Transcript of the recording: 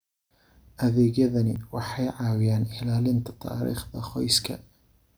Adeegyadani waxay caawiyaan ilaalinta taariikhda qoyska.